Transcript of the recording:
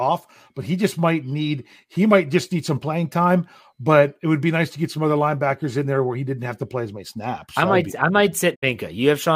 off, but he just might need he might just need some playing time. But it would be nice to get some other linebackers in there where he didn't have to play as many snaps. I might be, I might sit Minkah. You have Sean